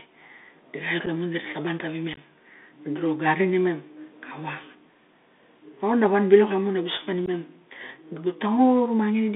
di xaiot tawa sabau tawiniem ma dira ogarin imem on rawan balok lamum a wisok kanimem mi bu tango rumangin